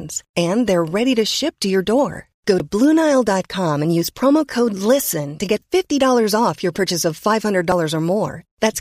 and they're ready to ship to your door. Go to Bluenile.com and use promo code LISTEN to get $50 off your purchase of $500 or more. That's